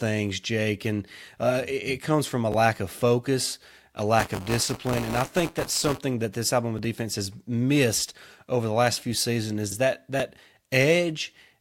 things, Jake, and uh, it, it comes from a lack of focus a lack of discipline and i think that's something that this alabama defense has missed over the last few seasons is that that edge